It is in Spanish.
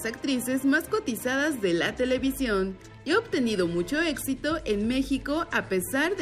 actrices más cotizadas de la televisión y ha obtenido mucho éxito en México a pesar